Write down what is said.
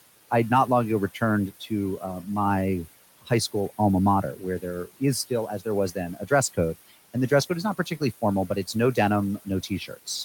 I not long ago returned to uh, my high school alma mater, where there is still, as there was then, a dress code. And the dress code is not particularly formal, but it's no denim, no t shirts. So